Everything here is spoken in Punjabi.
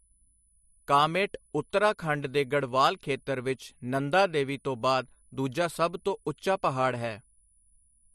ਕਾਮੇਟ ਉੱਤਰਾਖੰਡ ਦੇ ਗੜ੍ਹਵਾਲ ਖੇਤਰ ਵਿੱਚ ਨੰਦਾ ਦੇਵੀ ਤੋਂ ਬਾਅਦ ਦੂਜਾ ਸਭ ਤੋਂ ਉੱਚਾ ਪਹਾੜ ਹੈ।